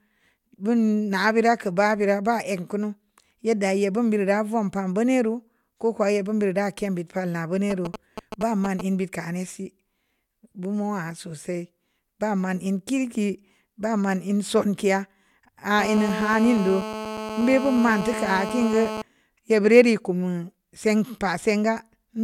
bun na'a bira kə ba bira ba ek kunu yedda ye bun bure’ vom pa buni reu ko kowa ye bun bira kim bii pal na buni reu ba mane’ be’ ka’ a’ ne’ si bumu wa sosai ba man e’ ke’ ki ba man en son ki'a’ a e’ nneŋ ha nin do'o’ be’ buman tə kə in gə ye'p bure rii kəm wu se'ngə pa se'nga